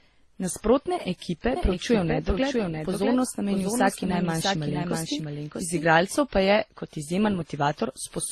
Nasprotne ekipe preučuje v nedogled, pozornost nameni vsaki najmanjši malenkosti, iz igralcev pa je, kot izjemen motivator,